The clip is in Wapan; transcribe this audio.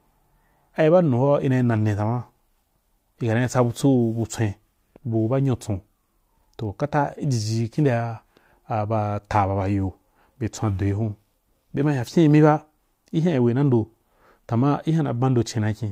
ci ba wunu hora inai nna nne tan ma, ɨkama tsa butso but tswen bu ba nyo tson toh kata jiji kindea a ba ata ba ayo be tswan do i hun be ma hyan fyen mi ba, i hyen we na ndo tanma i hyen na ban ndo cen na kyen